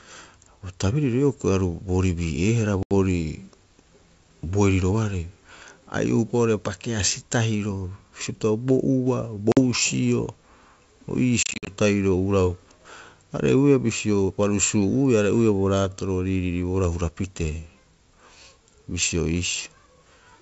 Bo tabiriri hioko'i aru boorii bii'eehara boorii bo eriroarei ai'o'uopa oo'ore pakeasi tahiro, bisio pita bo ua bo usio o iisio tahiro hura'opa. Are'uiaa bisio parusuu'uia, are'uiaa bo raataro, a riiriiribohara o hura pitee bisio iisio.